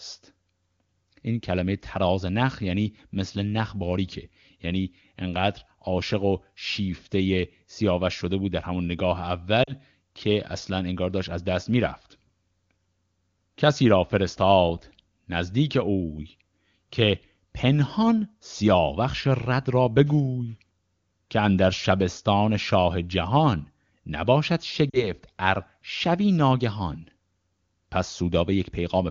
است این کلمه تراز نخ یعنی مثل نخ باریکه یعنی انقدر عاشق و شیفته سیاوش شده بود در همون نگاه اول که اصلا انگار داشت از دست میرفت کسی را فرستاد نزدیک اوی که پنهان سیاوخش رد را بگوی که اندر شبستان شاه جهان نباشد شگفت ار شوی ناگهان پس سوداوه یک پیغام